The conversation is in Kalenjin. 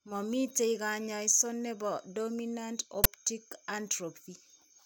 Mamiten kaany'ayso ne po dominant optic atrophy .